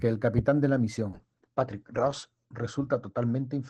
que el capitán de la misión, Patrick Ross, resulta totalmente